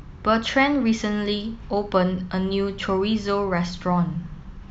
bertrand recently opened a new Chorizo restaurant